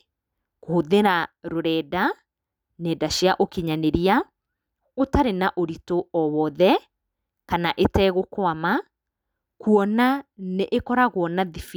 kũhũthĩra rũrenda, nenda cia ũkinyanĩria, ũtarĩ na na ũritũ o wothe, kana ĩtegũkwama, kuona atĩ nĩĩkoragwo na